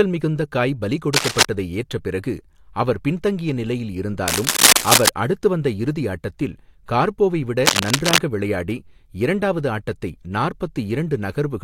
மிகுந்த காய் பலிகொடுக்கப்பட்டதை ஏற்ற பிறகு, அவர் பின்தங்கிய நிலையில் இருந்தாலும் அவர் அடுத்து வந்த இறுதியாட்டத்தில் கார்போவைவிட நன்றாக விளையாடி இரண்டாவது ஆட்டத்தை நாற்பத்து இரண்டு நகர்வுகளில்